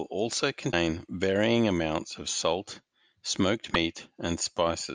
also contain varying amounts of salt, smoked meat, and spices.